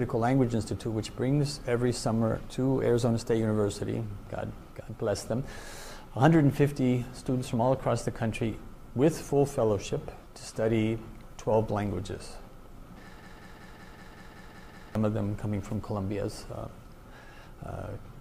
Critical Language Institute, which brings every summer to Arizona State University, God, God bless them, 150 students from all across the country with full fellowship to study 12 languages. some of them coming from Columbia's uh, uh,